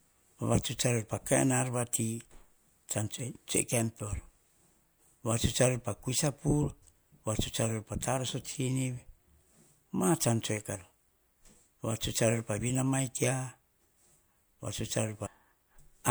vavatuts em peor pa kain ar vati, tsoe kem pean vavatuts pa kuis a pui, vavatuts arior pa tarasa o tsinivi, mar tsan tsoe ka rior, vavatuts arior pa vin a maikia, vavatuts arior pa